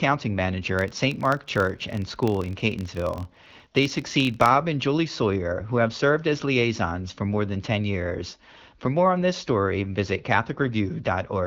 Accounting Manager at St. Mark Church and School in Catonsville. They succeed Bob and Julie Sawyer, who have served as liaisons for more than 10 years. For more on this story, visit CatholicReview.org.